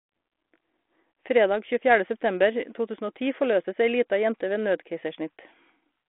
Fredag 24. september 2010 forløses ei lita jente ved nødkeisersnitt.